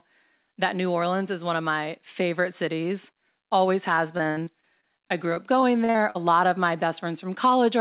that New Orleans is one of my favorite cities always has been. I grew up going there. A lot of my best friends from college